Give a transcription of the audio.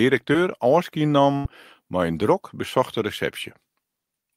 direkteur ôfskie nommen mei in drok besochte resepsje.